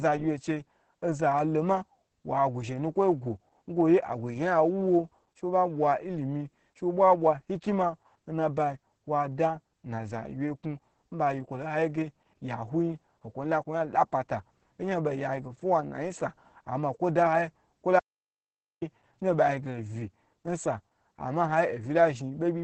za agyiwye n chei oza loma wa aguzheyi nukwoyi wa zhin wuna wa da za agyiwye knu ba yi kwo ha yi ge yawu yin nkwo nu la kwo yan lapata oyan bo yin ayi ge 419 nsa ama kwola yi, yan ho bei nyi n ayige ovi ama kwo zhin bo byi byi